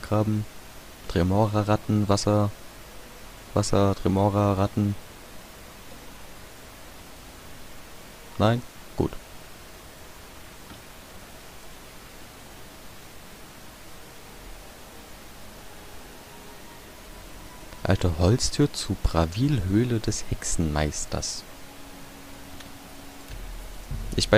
Schlammkrabben, Tremora-Ratten, Wasser, Wasser, Tremora-Ratten. Nein? Gut. Alte Holztür zu Bravil-Höhle des Hexenmeisters. Ich